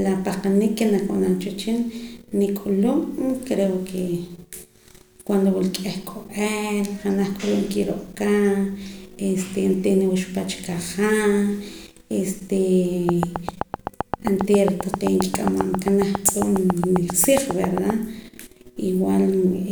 la papahqanik ke nakab'anam cha wehchin nik'ulum creo ke cuando wula k'ieh k'o'el janaj k'ulum kiro'ka este onteera niwuchpach kajaa' onteera taqee' nkik'amam aka janaj tz'oo' nisij verda igual